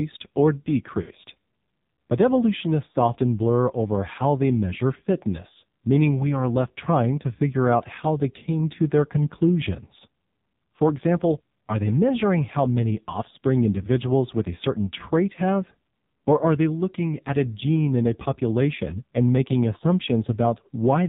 or decreased? But evolutionists often blur over how they measure fitness, meaning we are left trying to figure out how they came to their conclusions. For example, are they measuring how many offspring individuals with a certain trait have? Or are they looking at a gene in a population and making assumptions about why